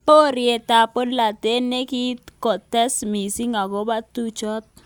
Boriet ab bolotet nikikotes missing akobo tukjotok.